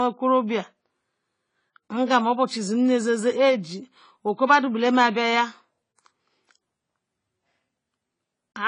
okorobia ngam obochi belam ezenzen aqeok obadu bellanu abia nhan